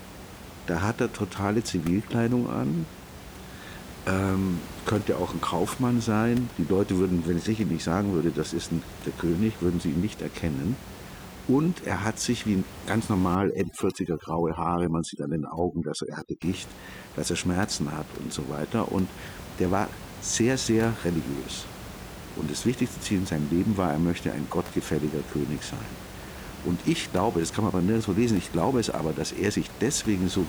da hat er totale Zivilkleidung an, ähm, könnte auch ein Kaufmann sein. Die Leute würden, wenn ich sicher nicht sagen würde, das ist ein, der König, würden sie ihn nicht erkennen. Und er hat sich wie ein ganz normal Endvierziger graue Haare, man sieht an den Augen, dass er, er hatte Gicht, dass er Schmerzen hat und so weiter. Und der war sehr, sehr religiös. Und das wichtigste Ziel in seinem Leben war, er möchte ein gottgefälliger König sein. Und ich glaube, das kann man aber nirgendwo lesen, ich glaube es aber, dass er sich deswegen so